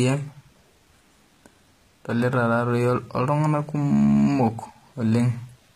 odm odoita oltung'ani kumok